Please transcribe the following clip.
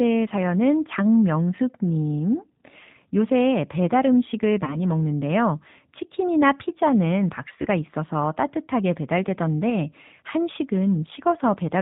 사연은 장명숙님. 요새 배달 음식을 많이 먹는데요. 치킨이나 피자는 박스가 있어서 따뜻하게 배달되던데, 한식은 식어서 배달